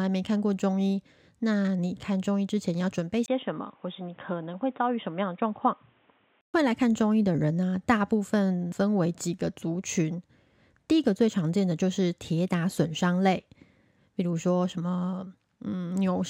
来没看过中医，那你看中医之前要准备些什么，或是你可能会遭遇什么样的状况？会来看中医的人呢，大部分分为几个族群。第一个最常见的就是铁打损伤类。比如说什么，嗯，扭